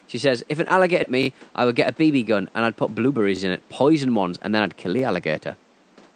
she says, "If an alligator me, I would get a BB gun and I'd put blueberries in it, poison ones, and then I'd kill the alligator."